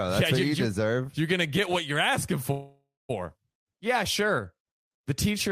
That's yeah, what you, you deserve. You're going to get what you're asking for. Yeah, sure. The teacher,